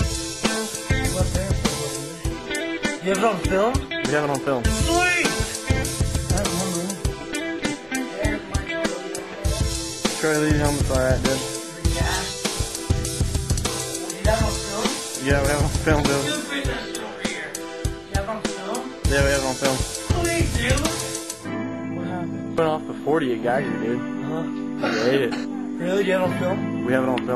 You have it on film? We have it on film. Sweet! Charlie, your helmet's alright, dude. Yeah. Yeah, we haven't filmed it. You have filmed? Yeah, we haven't filmed. Please do. What happened? Went off the 40, you Geiger, dude. Huh? You ate it. Really? You have it on film? We have it on